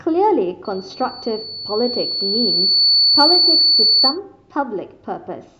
clearly constructive politics means politics to some public purpose